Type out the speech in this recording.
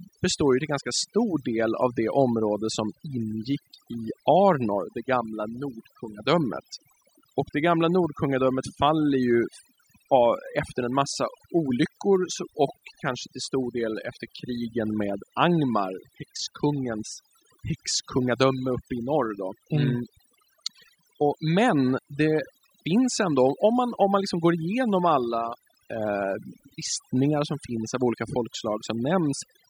består ju till ganska stor del av det område som ingick i Arnor, det gamla Nordkungadömet. Och det gamla Nordkungadömet faller ju efter en massa olyckor och kanske till stor del efter krigen med Angmar, häxkungens häxkungadöme uppe i norr. Då. Mm. mm. Och, men det finns ändå, om man, om man liksom går igenom alla eh, listningar som finns av olika folkslag som nämns